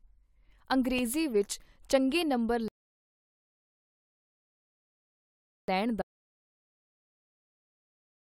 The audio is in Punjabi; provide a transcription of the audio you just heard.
ਅੰਗਰੇਜ਼ੀ ਵਿਚ ਚੰਗੇ ਨੰਬਰ ਲੈਣ ਦਾ